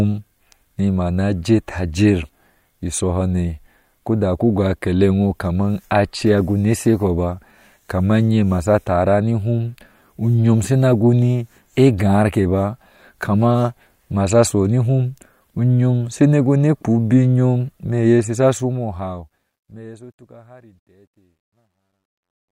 nimana jer ajer ishohone ku daku goh akelengno kama ache a gune sheko ba, kama nye masa tara ni hum, unyom shuna gune gaar ke ba kama masha sho ni ihum unyom shune gune kpuu ubin nyom me ye shi sha sho mo mo hau meye shushu tuka har intɛɛ eteh nəa hara a gɔɔ